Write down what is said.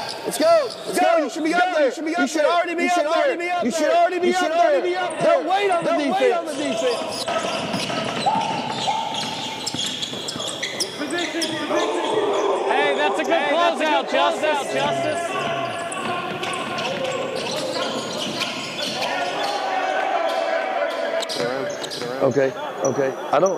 Let's go. Let's go. You should be up there. You should already be up there. You should already be up there. Don't wait on the defense. Hey, that's a good closeout, Justice. Okay? I